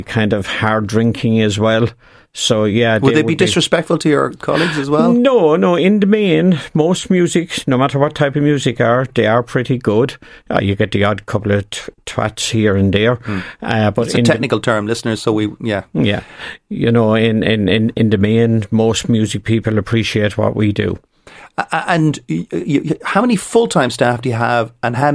kind of hard drinking as well. So yeah, would they, they would be disrespectful be... to your colleagues as well? No, no. In the main, most music, no matter what type of music, are they are pretty good. Uh, you get the odd couple of t- twats here and there, mm. uh, but it's a technical the... term, listeners. So we, yeah, yeah. You know, in, in in in the main, most music people appreciate what we do. And you, you, how many full time staff do you have, and how